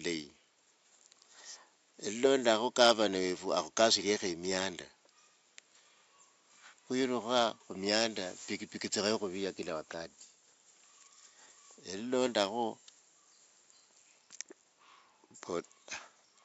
vulai. Lilondakho governor wefu akhukasiriekho e mianda, khwirukha khu mianda pikipiki tsikaywe khuviya kila wakati. Eliloandhakho